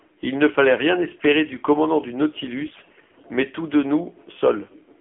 Il ne fallait rien espérer du commandant du Nautilus, mais tout de nous seuls.